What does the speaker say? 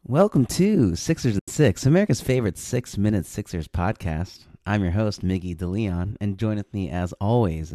Welcome to Sixers and Six, America's favorite six minute Sixers podcast. I'm your host, Miggy DeLeon, and join with me as always